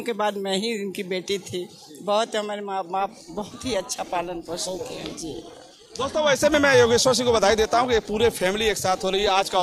के बाद मैं ही इनकी बेटी थी बहुत हमारे माँ बाप बहुत ही अच्छा पालन पोषण किया जी दोस्तों वैसे में मैं योगेश्वर सिंह को बधाई देता हूँ कि पूरे फैमिली एक साथ हो रही है आज का